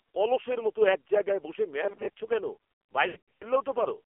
অলসের মতো একজায়গায় বসে ম্যাচ দেখছো কেন তুমি? বাইরে গিয়ে খেললেও তো পারো?